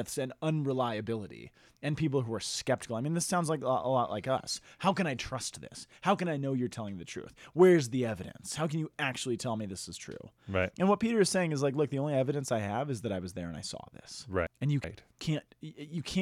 and unreliability and people who are skeptical. I mean, this sounds like a lot like us. How can I trust this? How can I know you're telling the truth? Where's the evidence? How can you actually tell me this is true? Right. And what Peter is saying is like, look, the only evidence I have is that I was there and I saw this. Right. And you can't you